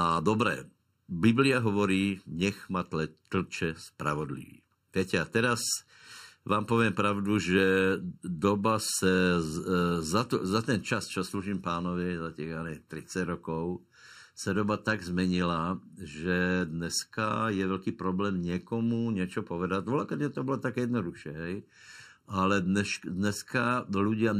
na dobré. Biblia hovorí, nech matle tlče spravodlivý. Větě, a teraz vám povím pravdu, že doba se eh, za, to, za ten čas, co služím pánovi, za těch ani 30 rokov, se doba tak změnila, že dneska je velký problém někomu něco povedat. Volakadně to bylo tak jednoduše, hej? ale dneš, dneska lidé